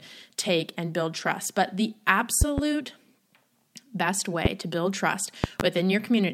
take and build trust. But the absolute best way to build trust within your community